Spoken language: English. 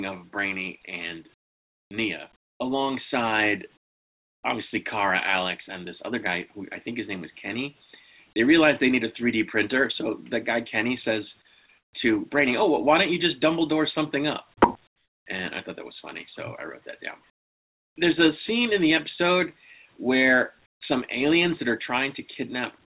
of Brainy and Nia, alongside obviously Kara, Alex, and this other guy who I think his name was Kenny. They realized they need a 3D printer, so the guy Kenny says to Brainy, "Oh, well, why don't you just Dumbledore something up?" And I thought that was funny, so I wrote that down. There's a scene in the episode where some aliens that are trying to kidnap